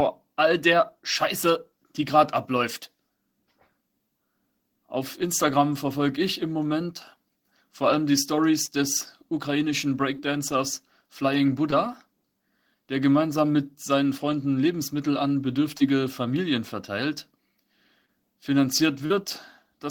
vor all der Scheiße, die gerade abläuft. Auf Instagram verfolge ich im Moment vor allem die Stories des ukrainischen Breakdancers Flying Buddha, der gemeinsam mit seinen Freunden Lebensmittel an bedürftige Familien verteilt. Finanziert wird das